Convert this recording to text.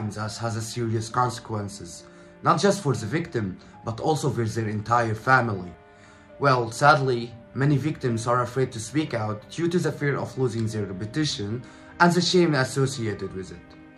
that has serious consequences, not just for the victim, but also for their entire family. Well, sadly, Many victims are afraid to speak out due to the fear of losing their reputation and the shame associated with it.